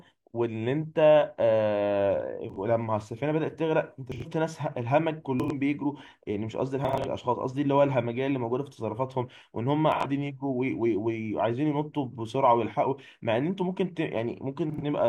وان انت آه لما السفينه بدات تغرق انت شفت ناس ه- الهمج كلهم بيجروا يعني مش قصدي الهمج اشخاص قصدي اللي هو الهمجيه اللي موجوده في تصرفاتهم وان هم قاعدين يجروا وي- وي- وعايزين ينطوا بسرعه ويلحقوا مع ان انتوا ممكن ت... يعني ممكن نبقى